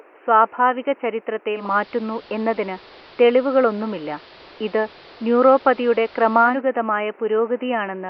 സ്വാഭാവിക ചരിത്രത്തെ മാറ്റുന്നു എന്നതിന് തെളിവുകളൊന്നുമില്ല, ഇത് ന്യൂറോപ്പതിയുടെ ക്രമാനുഗതമായ പുരോഗതിയാണെന്ന്